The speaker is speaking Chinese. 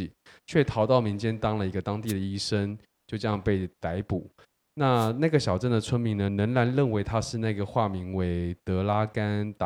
却逃到民间当了一个当地的医生，就这样被逮捕。那那个小镇的村民呢，仍然认为他是那个化名为德拉甘·